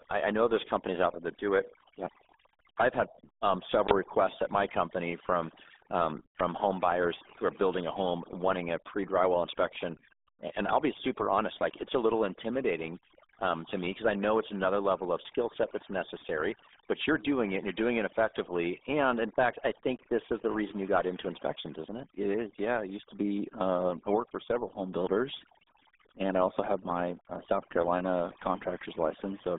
I, I know there's companies out there that do it I've had um, several requests at my company from um, from home buyers who are building a home wanting a pre drywall inspection, and I'll be super honest, like it's a little intimidating um, to me because I know it's another level of skill set that's necessary. But you're doing it, and you're doing it effectively. And in fact, I think this is the reason you got into inspections, isn't it? It is. Yeah, I used to be. Uh, I work for several home builders. And I also have my uh, South Carolina contractor's license, so